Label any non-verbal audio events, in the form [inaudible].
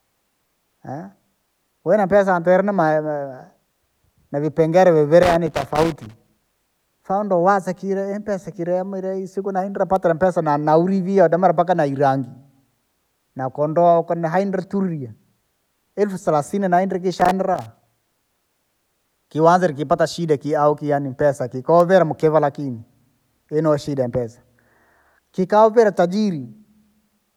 [hesitation] wena pesa antwele nama navipengele vevere yaani tafauti, fando uwaza ikile impesa ikile amile isiku naindra patala mpesa na- naurivia damara mpaka na irangi. Na kondoa uko naihindre tulia, elfu salasini naendra ikishandra, kiwanzire ikipata shida iki au kianimpesa ki, kovela mukivola ki, yino shida mpesa kikavela tajiri.